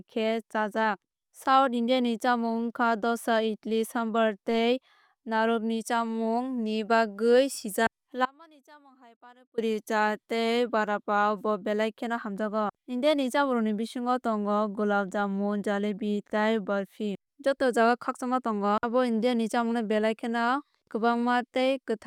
khe chájak. South India ni chamung wngkha dosas idlis sambar tei narwg ni chamung ni bagwi sijak. Lama puri chaat tei vada pav no belai kheno hamjakgo. Indiani chamungrokni bisingo tongo gulab jamun jalebi tei barfi. Joto jagao khakchangma tongo abo Indian chamung no belai kheno kwbangma tei kwthang